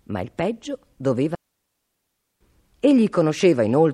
ma il peggio doveva Egli conosceva inoltre